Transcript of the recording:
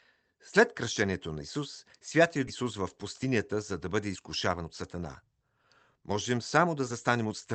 След кръщението на Исус, Святия Исус в пустинята, за да бъде изкушаван от Сатана – Можем само да застанем отстрани